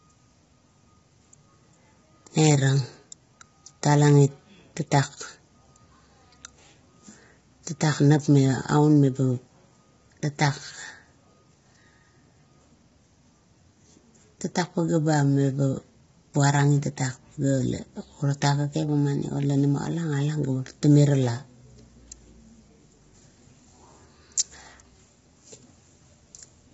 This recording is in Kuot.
Nairang talang it tatak, tatak naep meaun meba, tatak, tatak, pagea ba meba buarang oruo tatak kekep, alang, alang ga ramerala.